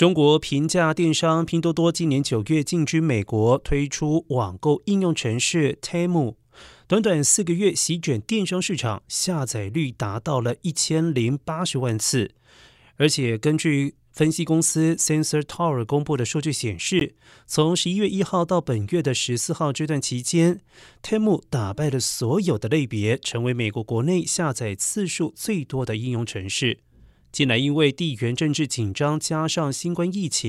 中国平价电商拼多多今年九月进军美国，推出网购应用城市 Temu，短短四个月席卷电商市场，下载率达到了一千零八十万次。而且根据分析公司 Sensor Tower 公布的数据显示，从十一月一号到本月的十四号这段期间，Temu 打败了所有的类别，成为美国国内下载次数最多的应用城市。近来，因为地缘政治紧张加上新冠疫